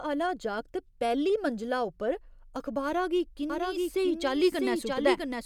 आह्‌ला जागत पैह्ली मंजला उप्पर अखबारा गी किन्नी स्हेई चाल्ली कन्नै सु'टदा ऐ